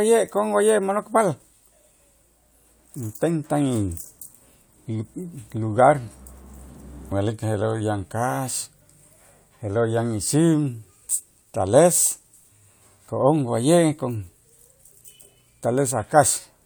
ko'on wa'ye' mo'nokpaal, inten tan in lugar wa'lik je'lo' yan kax je'lo' yan ixim tales ko'on wa'ye' kon tales a' kax